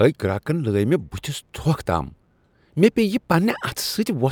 أکۍ گراکن لٲیۍ مےٚ بُتھِس تھۄكَھ تام۔ مےٚ پییہِ یہِ پننہِ اتھہٕ سٕتۍ